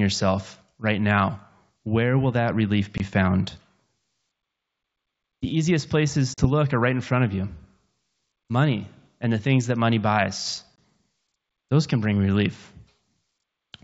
yourself right now, where will that relief be found? The easiest places look are right in front of you money and the things that money buys. Those can bring relief.